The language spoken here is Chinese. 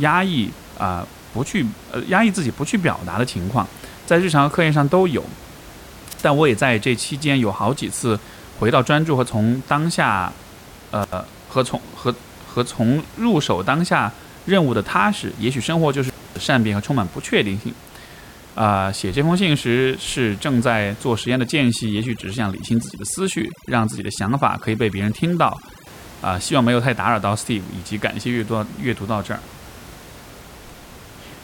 压抑啊，不去呃压抑自己不去表达的情况，在日常和研上都有。但我也在这期间有好几次回到专注和从当下，呃，和从和和从入手当下任务的踏实。也许生活就善变和充满不确定性。啊，写这封信时是正在做实验的间隙，也许只是想理清自己的思绪，让自己的想法可以被别人听到。啊，希望没有太打扰到 Steve，以及感谢阅读阅读到这儿。